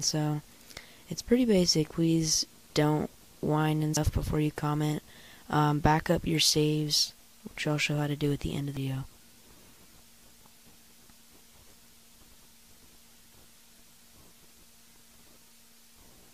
So it's pretty basic. Please don't whine and stuff before you comment. Um, back up your saves, which I'll show how to do at the end of video.